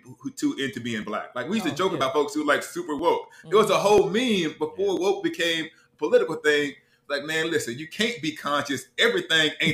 who too into being black. Like we used oh, to joke yeah. about folks who like super woke. Mm-hmm. It was a mm-hmm. whole meme before yeah. woke became a political thing. Like, man, listen, you can't be conscious. Everything ain't